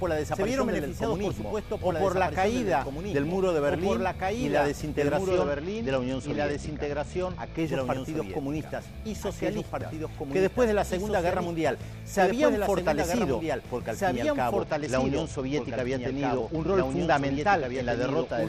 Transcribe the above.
Se vieron beneficiados, por supuesto, por la desaparición del comunismo o por la caída del muro de Berlín y la desintegración de la Unión Soviética. Aquellos partidos comunistas y socialistas que después de la Segunda Guerra Mundial se habían fortalecido porque al fin y al cabo la Unión Soviética había tenido un rol fundamental en la derrota del